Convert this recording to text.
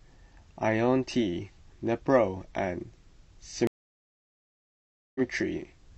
Ionil T Nepro and